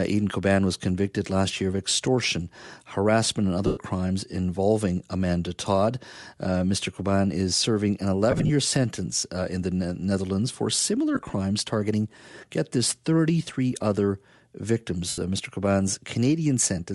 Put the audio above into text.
Aydin Coban was convicted last year of extortion, harassment, and other crimes involving Amanda Todd. Uh, Mr. Coban is serving an 11 year sentence in the ne- Netherlands for similar crimes targeting, get this, 30 43 other victims. Uh, Mr. Coban's Canadian sentence